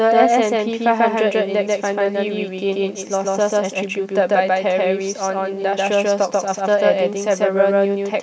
the S and P Five Hundred Index finally regained its losses attributed by tariffs on industrial stocks after adding several new